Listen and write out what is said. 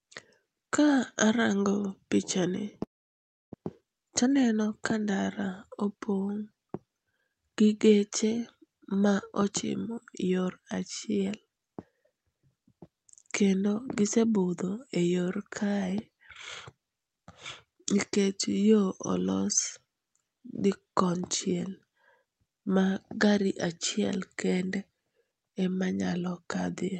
Ka arango pichani to aneno ka ndara opong' gi geche ma ochimo yor achiel, kendo gisebudho e yor kae, nikech yo olos gi konchiel ma gari achiel kende ema nyalo kadhie.